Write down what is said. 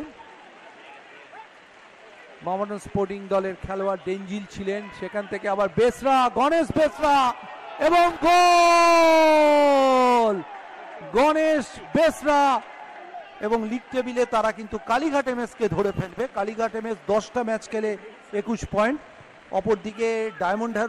Mohammedan sporting দলের খেলোয়াড় Denzil ছিলেন সেখান থেকে আবার বেসরা গণেশ বেসরা এবং গোল গণেশ বেসরা এবং লিগ টেবিলে তারা কিন্তু কালীঘাট এমএসকে ধরে ফেলবে কালীঘাট এমএস দশটা ম্যাচ খেলে একুশ পয়েন্ট অপরদিকে ডায়মন্ড